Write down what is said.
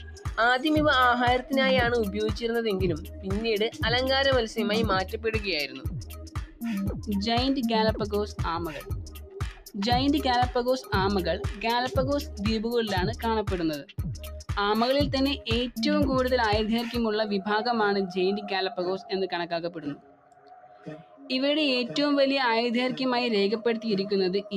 ആദ്യം ഇവ ആഹാരത്തിനായാണ് ഉപയോഗിച്ചിരുന്നതെങ്കിലും പിന്നീട് അലങ്കാര മത്സ്യമായി മാറ്റപ്പെടുകയായിരുന്നു ജൈൻറ്റ് ഗാലപ്പഗോസ് ആമകൾ ജൈൻറ്റ് ഗാലപ്പഗോസ് ആമകൾ ഗാലപ്പഗോസ് ദ്വീപുകളിലാണ് കാണപ്പെടുന്നത് ആമകളിൽ തന്നെ ഏറ്റവും കൂടുതൽ ആയുർദൈർഘ്യമുള്ള വിഭാഗമാണ് ജൈൻറ്റ് ഗാലപ്പഗോസ് എന്ന് കണക്കാക്കപ്പെടുന്നു ഇവയുടെ ഏറ്റവും വലിയ ആയുർദൈർഘ്യമായി രേഖപ്പെടുത്തിയിരിക്കുന്നത്